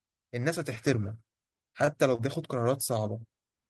الناس هتحترمه حتى لو بياخد قرارات صعبه